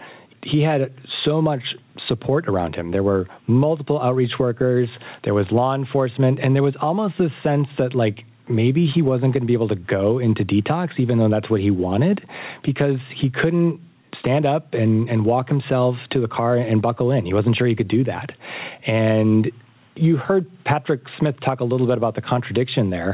he had so much support around him. There were multiple outreach workers, there was law enforcement, and there was almost this sense that, like, maybe he wasn't going to be able to go into detox, even though that's what he wanted, because he couldn't stand up and, and walk himself to the car and buckle in. He wasn't sure he could do that. And you heard Patrick Smith talk a little bit about the contradiction there,